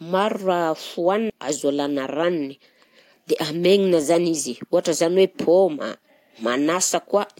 Maro raha fohanina azo alàna ranony dia hamaignina zany izy ohatra zany hoe paoma, manasa koa,